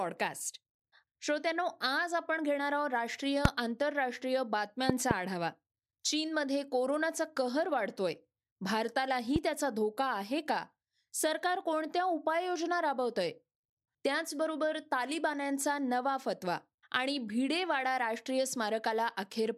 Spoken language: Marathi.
पॉडकास्ट श्रोत्यानो आज आपण घेणार आहोत राष्ट्रीय आंतरराष्ट्रीय बातम्यांचा आढावा चीनमध्ये कोरोनाचा कहर वाढतोय भारतालाही त्याचा धोका आहे का सरकार कोणत्या उपाययोजना राबवतोय त्याचबरोबर तालिबान्यांचा नवा फतवा आणि भिडेवाडा राष्ट्रीय स्मारकाला अखेर